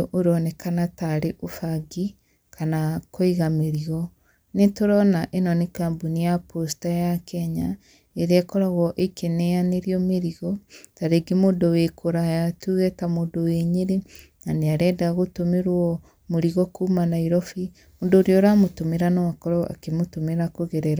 ũronekana tarĩ ũbangi kana kũiga mĩrigo nĩ tũrona ĩno nĩ kambuni ya posta ya Kenya ĩrĩa ĩkoragwo ĩkĩneanĩrio mĩrigo tarĩngĩ mũndũ wĩ kũraya tuge ta mũndũ wĩ nyĩrĩ na nĩ arenda gũtũmĩrwo mũrigo kuma nairobi mũndũ ũrĩa ũramũtũmĩra no akorwo akĩmũtũmira kũgerera